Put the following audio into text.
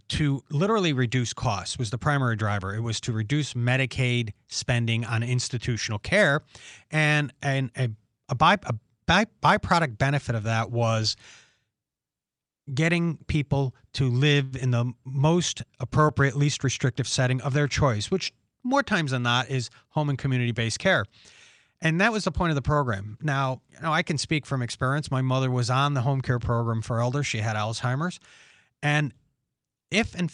to literally reduce costs was the primary driver. It was to reduce Medicaid spending on institutional care, and and a a, by, a by, byproduct benefit of that was getting people to live in the most appropriate, least restrictive setting of their choice, which more times than not is home and community based care. And that was the point of the program. Now, you know, I can speak from experience. My mother was on the home care program for elders. She had Alzheimer's. And if in